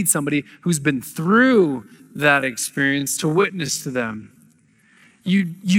need somebody who's been through that experience to witness to them. You, you